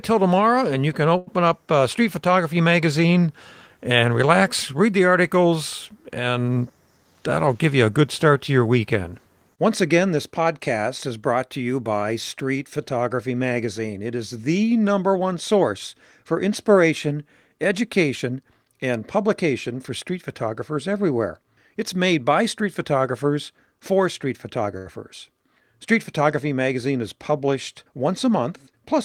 till tomorrow and you can open up uh, Street Photography Magazine and relax, read the articles, and that'll give you a good start to your weekend. Once again, this podcast is brought to you by Street Photography Magazine. It is the number one source for inspiration, education, and publication for street photographers everywhere. It's made by street photographers for street photographers. Street Photography magazine is published once a month, plus